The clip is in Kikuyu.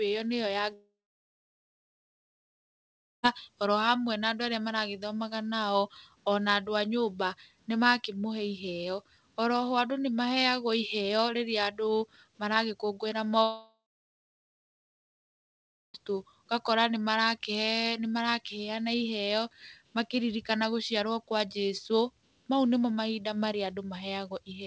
ĩyo nĩyo ya oro hamwe na andũ arĩa maragĩthomaga nao ona andũ a nyũmba nĩ makĩmũhe iheo. Oroho andũ nĩ maheagwo iheo rĩrĩa andũ maragĩkũngũĩra mambũra Kristũ, ũgakora nĩ marakĩheana iheo makĩririkana gũciarwo kwa Jesũ, mau nĩmo mahinda marĩa andũ maheagwo